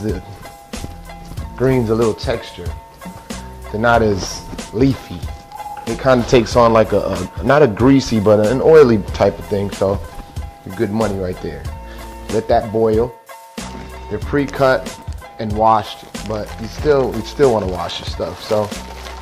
the greens a little texture. They're not as leafy. It kind of takes on like a, a not a greasy, but an oily type of thing. So good money right there. Let that boil. They're pre-cut and washed, but you still you still want to wash your stuff. So